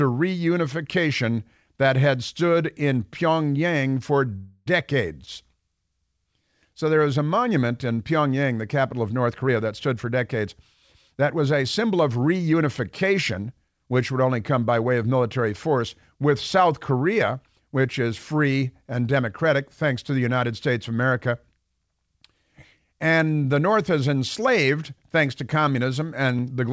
reunification that had stood in Pyongyang for decades. So there is a monument in Pyongyang, the capital of North Korea, that stood for decades that was a symbol of reunification, which would only come by way of military force, with South Korea, which is free and democratic thanks to the United States of America. And the North is enslaved thanks to communism and the